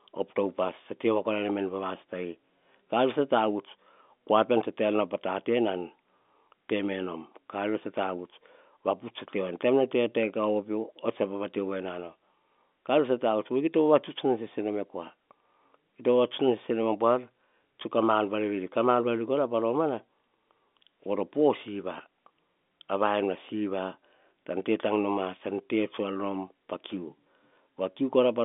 Op ta upas, tsa te avoa koraem veni pa vasatai, ka ar via tsa tavuts, kua pean tsu tenor pa tate nan te me nom, ar via tsu tavuts. Vaputs tsa te woae na veni, taim ne te tae kauvo pio, oyia tsa vavate voi nao, ka ar via tsa tavuts, ean pa to kita vavatuts nom e kua, kita vavatuts nan sese nom a buar, tsuk ma ar buar veri. Ka ma ar buar veri pa romana voro pe siva, a. vaen va pe siva, te tang nom a te tsuar pa kiu, pa kiu pa